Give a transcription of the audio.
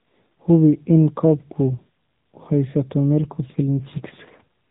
Hubi in coop-gu u haysto meel ku filan chicks.